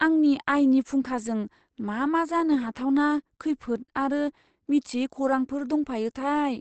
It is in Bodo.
आंनि आयनि फुंखाजों मा मा जानो हाथावना खैफोद आरो मिथियै खौरांफोर दंफायोथाय?